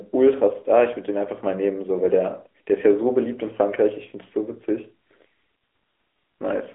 Ultrastar. Ich würde den einfach mal nehmen, so, weil der, der ist ja so beliebt in Frankreich. Ich finde es so witzig. Nice.